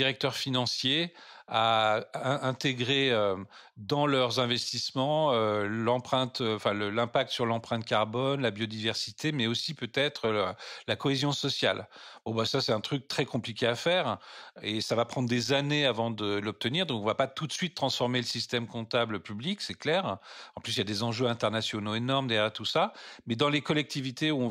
directeurs financiers à, intégrer euh, dans leurs investissements euh, l'empreinte, enfin l'impact sur l'empreinte carbone, la biodiversité, mais aussi peut-être la cohésion sociale. Bon, bah, ça c'est un truc très compliqué à faire et ça va prendre des années avant de l'obtenir. Donc on va pas tout de suite transformer le système comptable public, c'est clair. En plus il y a des enjeux internationaux énormes derrière tout ça. Mais dans les collectivités où on